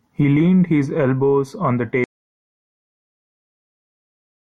He leaned his elbows on the table